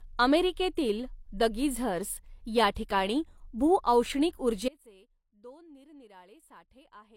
अमेरिकेतील ''the Geysers'' या ठिकाणी भूऔष्णिक ऊर्जेचे आहेत.